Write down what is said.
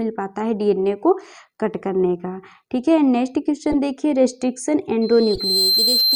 मिल पाता है D N ए को कट करने का ठीक है नेक्स्ट क्वेश्चन देखिए रेस्ट्रिक्शन एंडोन्यूक्लिएज